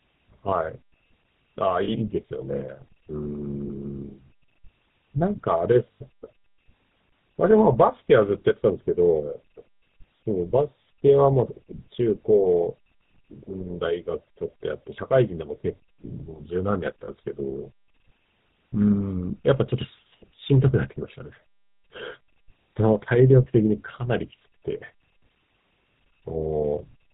はい。ああ、いいですよね。うーん。なんかあれです。まあでもまあバスケはずっとやってたんですけど、そう、バスケはまあ中高、うん大学ちょっとやって、社会人でも結構もう十何年やったんですけど、うん、やっぱちょっとし、しんどくなってきましたね。でも体力的にかなりきつくて、も